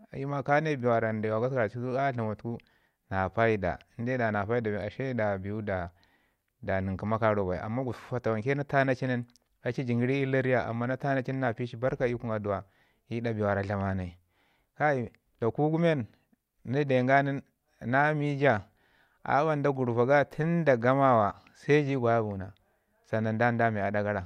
i ma ka ne bee mi ndiwa gasga raucin a dlamau na paida na pai da bin da nən kəma karau bai amman fata wanke na tana cin a ci jin gəri i lariya amman na tana cin na pili barka i kun adu'a i ɗa bee mi dlama nai. Kai dagu men na den ga nin na mii ja a ɓandaa garva ga tun da gamawa se ju i gaya buna san nin sei da me aɗa gara